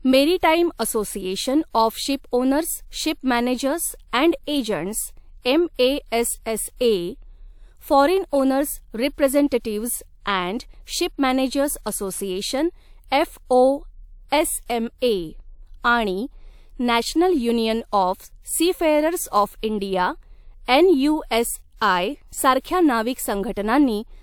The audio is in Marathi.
maritime association of shipowners ship managers and agents M A S S A , foreign owners representatives and ship managers association F O S M A आणि national union of seafarers of India N U S I सारख्या नाविक संघटनांनी